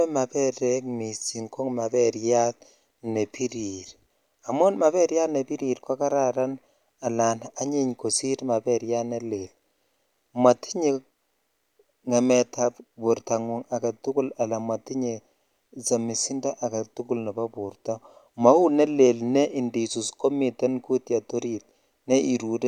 maberek missing ko maberryat ne birir amun maberyat ne birir ko kararan ala anyiny kosir maberyat ne lel motinye ngemet ab bortongung agetukul ala motinye somisindo agetul nebo borto mau ne lel ne indisus komiten kutyet orit ne irure